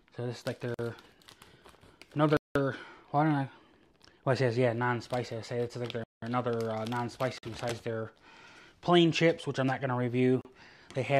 So this is like their another. Well, I don't know. Well, it says yeah, non-spicy. I say it's like they're another uh, non-spicy besides their plain chips, which I'm not going to review. They